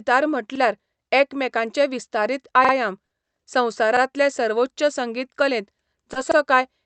सितार म्हटल्यार एकामेकांचे विस्तारीत आयाम, संवसारांतले सर्वोच्च संगीत कलेंत जसो काय